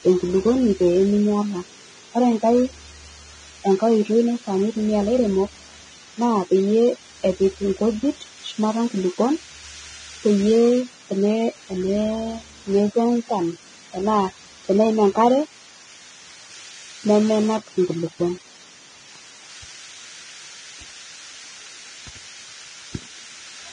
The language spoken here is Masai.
enkulukwoni peeminyala. Ore enkae, enkae oitoi naifaa neitumia ilairemok naa peyie epik inkujit shumata inkujit peyie eneku enchan enaa teneim enkare nimenap inkulukwon